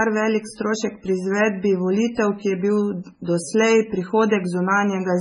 kar velik strošek pri izvedbi volitev, ki je bil doslej prihodek zunanjega